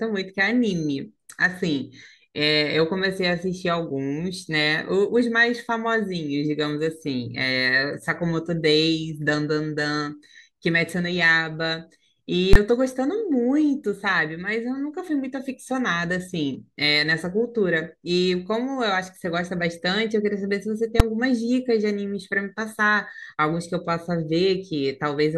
muito, que é anime. Assim, é, eu comecei a assistir alguns, né? o- Os mais famosinhos, digamos assim. É, Sakamoto Days, Dan Dan Dan, Kimetsu no Yaiba. E eu tô gostando muito, sabe? Mas eu nunca fui muito aficionada, assim, é, nessa cultura. E como eu acho que você gosta bastante, eu queria saber se você tem algumas dicas de animes para me passar alguns que eu possa ver que talvez